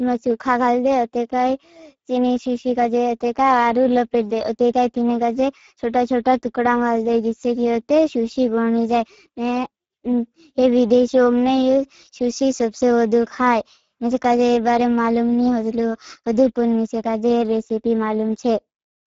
सुखा खाल दे। अतेकाई छेनी शुशी काजे। अतेकाई आरु लपेट दे अतेकाई तीने काजे सोटा-छोटा तुकडा घाल दे। जिस्से की आते सुशी बह।